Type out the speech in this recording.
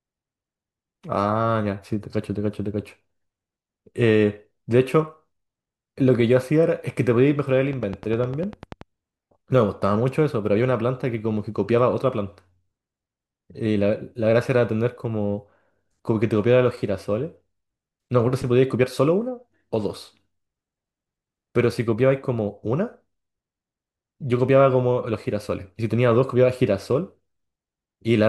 Ah, ya, sí, te cacho, te cacho, te cacho. Eh, de hecho, lo que yo hacía era, es que te podías mejorar el inventario también. No me gustaba mucho eso, pero había una planta que como que copiaba otra planta. Y la, la gracia era tener como, como que te copiara los girasoles. No me acuerdo si podías copiar solo una o dos. Pero si copiabais como una, yo copiaba como los girasoles. Y si tenía dos, copiaba girasol y la